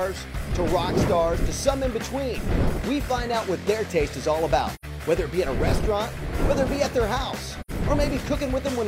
to rock stars to some in between. We find out what their taste is all about, whether it be at a restaurant, whether it be at their house, or maybe cooking with them when